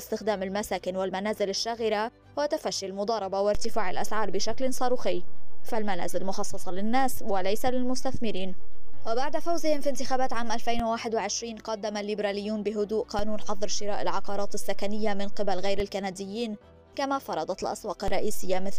استخدام المساكن والمنازل الشاغرة وتفشي المضاربة وارتفاع الأسعار بشكل صاروخي فالمنازل مخصصة للناس وليس للمستثمرين وبعد فوزهم في انتخابات عام 2021 قدم الليبراليون بهدوء قانون حظر شراء العقارات السكنية من قبل غير الكنديين كما فرضت الأسواق الرئيسية مثل